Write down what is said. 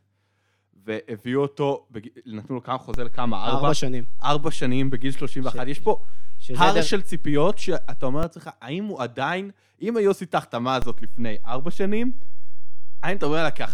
והביאו אותו, בג... נתנו לו כמה חוזה לכמה? ארבע, ארבע שנים. ארבע שנים בגיל 31. ש... יש פה הר דרך... של ציפיות שאתה אומר לעצמך, האם הוא עדיין, אם היו עושים את ההחתמה הזאת לפני ארבע שנים, האם אתה אומר לה כאחת